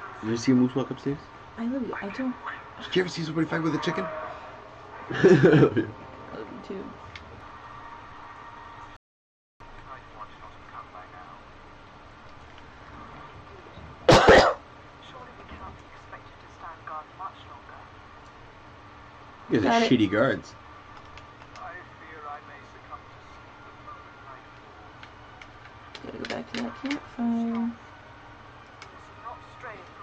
You ever see a moose walk upstairs? I love you. I don't. Did you ever see somebody fight with a chicken? I love you. I love you too. You guys are shitty guards.